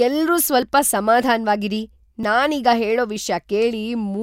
ಎಲ್ರೂ ಸ್ವಲ್ಪ ಸಮಾಧಾನ್ವಾಗಿರಿ! ನಾನೀಗ ಹೇಳೋ ವಿಷ್ಯ ಕೇಳಿ